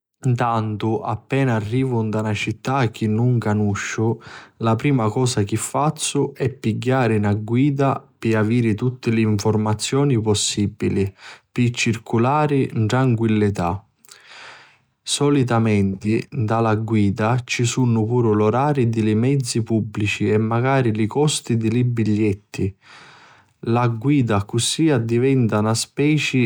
Ntantu appena arrivu nta na città chi nun canusciu la prima cosa chi fazzu è pigghiari na guida pi aviri tutti li nfurmazioni possibili pi circulari 'n tranquillità. Solitamenti nta la guida ci sunnu puru l'orari di li mezzi pubblici e macari li costi di li biglietti. La guida accussì addiventa na speci